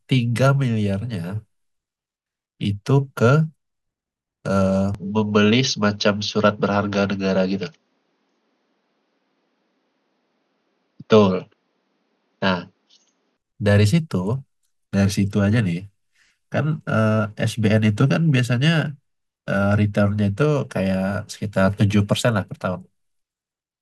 3 miliarnya itu ke eh, membeli semacam surat berharga negara gitu. Betul. Nah, dari situ, dari situ aja nih, kan eh, SBN itu kan biasanya eh, returnnya itu kayak sekitar 7% lah per tahun.